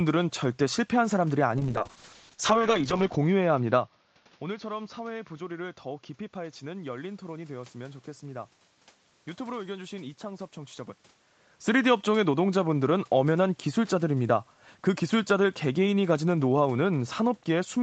그분들은 절대 실패한 사람들이 아닙니다. 사회가 이 점을 공유해야 합니다. 오늘처럼 사회의 부조리를 더욱 깊이 파헤치는 열린 토론이 되었으면 좋겠습니다. 유튜브로 의견 주신 이창섭 청취자분, 3D 업종의 노동자분들은 엄연한 기술자들입니다. 그 기술자들 개개인이 가지는 노하우는 산업계에